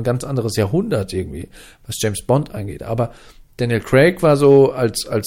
ganz anderes Jahrhundert irgendwie, was James Bond angeht. Aber Daniel Craig war so, als, als